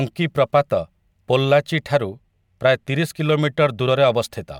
Monkey ପ୍ରପାତ ପୋଲ୍ଲାଚି ଠାରୁ ପ୍ରାୟ ତିରିଶ କିଲୋମିଟର ଦୂରରେ ଅବସ୍ଥିତ ।